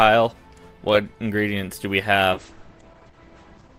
What ingredients do we have?